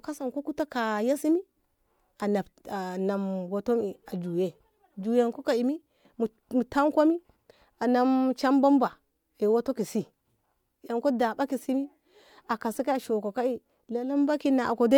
kasanko kute a warse mi a lafta na wato aeko juya wato juyeko ka'imi mu tanko mi anam shambamba ay wato kasi yi yanko daba kasimi akasi ka shoko ka'i lalamba kina kode